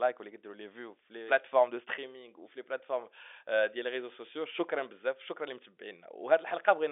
لايك واللي كديروا لي فيو في لي بلاتفورم دو ستريمينغ وفي لي بلاتفورم آه، ديال لي ريزو سوسيو شكرا بزاف شكرا اللي متبعينا وهذه الحلقه بغيناها